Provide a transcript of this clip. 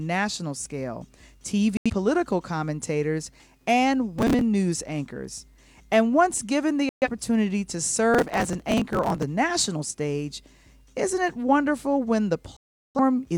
national scale, TV political commentators, and women news anchors. And once given the opportunity to serve as an anchor on the national stage, isn't it wonderful when the platform